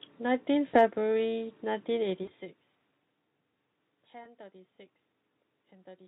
nineteen February nineteen eighty six ten thirty six and thirty